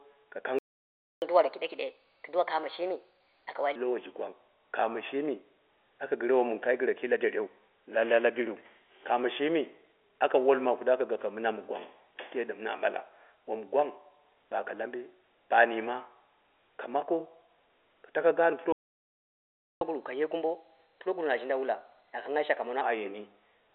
ka kang duwamo kɨɗekɨɗe, kɨduwa kamo shimi aka woi lowo ji gwang, kamo shimi aka gɨre wom kai gɨra kii ka dadeu, lalalat dɨriu, kamo shimi aka wolmau kida ga gako la mina mɨ gwang. Kii yandda mi na ɓala wom gwang ba ka lambe ba an yima ka mako ka tako gaan puroguru ka ye kumbo, puroguru na jinda wula, na kangnghai shake mono a yeni,